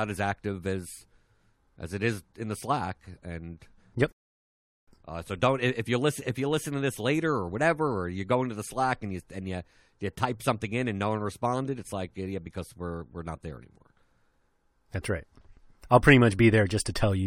as active as as it is in the Slack. And yep. Uh, so don't if you listen if you listen to this later or whatever, or you go into the Slack and you and you you type something in and no one responded. It's like yeah, because we're we're not there anymore. That's right. I'll pretty much be there just to tell you